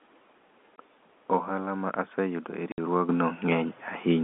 ohala ma aseyudo e riwruogno ng'eny ahinya